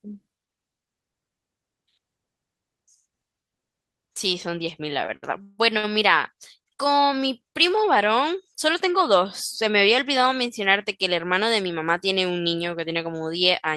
Sí, son 10.000 la verdad. Bueno, mira, con mi primo varón solo tengo dos. Se me había olvidado mencionarte que el hermano de mi mamá tiene un niño que tiene como 10